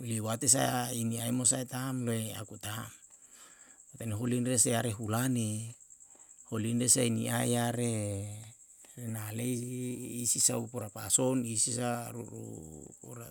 lewati i niae mosae ta'm loe aku ta'm matane huline se are hulane holine sae nia yare renalei i sisa u pura pa'ason i sisa ruru ura